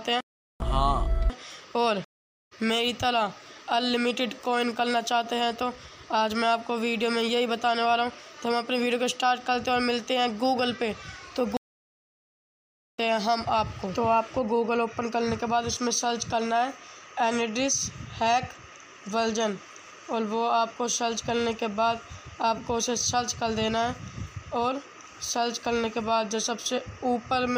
हैं हाँ और मेरी तरह अनलिमिटेड कॉइन करना चाहते हैं तो आज मैं आपको वीडियो में यही बताने वाला हूँ तो हम अपनी वीडियो को स्टार्ट करते हैं और मिलते हैं गूगल पे तो हैं हम आपको तो आपको गूगल ओपन करने के बाद उसमें सर्च करना है एनरिस हैक वर्जन और वो आपको सर्च करने के बाद आपको उसे सर्च कर देना है और सर्च करने के बाद जो सबसे ऊपर